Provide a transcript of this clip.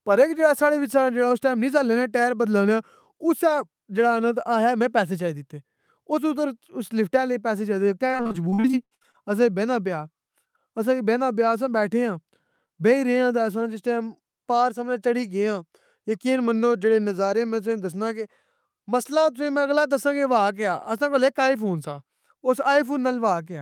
پرے کی جیڑا اساں نے وِچ سہ جیڑا اُس ٹیم نی سہ لینے ٹائر بدلانے آں، اُس جیڑا اخنا سہ آخے میں پیسے چائی دِتّے، اُس اُدر اُس لفٹ آلے کی پیسے چائی دتے کہ کرانں مجبوری سی اساں کی بینا پیا، اساں کی بینا پیا اساں بیٹھے آں، بے ای رے آں تہ اساں نہ جِس ٹیم پار سمجھ چھڑی گئے آں، یقین منو جیڑے نظارے میں تُساں کی دسنا کہ، مسئلہ تُساں کی میں اگلا دسنا کہ ہوا کیا، اساں کول اِک آئی فون سہ۔ اُس آئی فون نل ہوا کیا۔